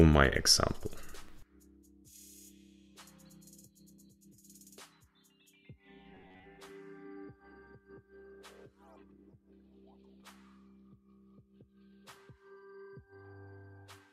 my example.